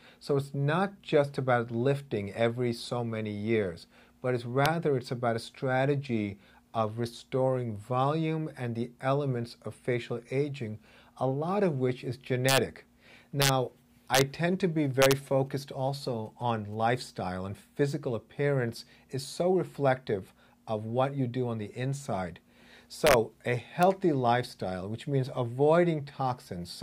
So it's not just about lifting every so many years, but it's rather it's about a strategy of restoring volume and the elements of facial aging, a lot of which is genetic. Now, I tend to be very focused also on lifestyle and physical appearance is so reflective of what you do on the inside. So a healthy lifestyle, which means avoiding toxins